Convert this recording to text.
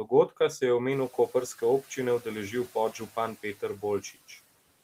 Dogodka se je v imenu koprske občine udeležil podžupan Peter Bolčič.